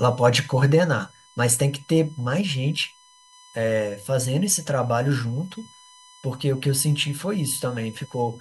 Ela pode coordenar, mas tem que ter mais gente é, fazendo esse trabalho junto, porque o que eu senti foi isso também, ficou